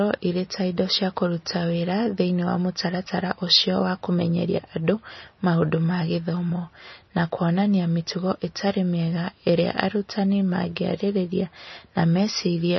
irĩ ta indo cia kũruta wĩra thĩinĩ wa mũtaratara ũcio wa kũmenyeria andũ maũndũ ma gĩthomo, na kuonania mĩtugo ĩtarĩ mĩega ĩrĩa arutani mangĩarĩrĩria na mecirie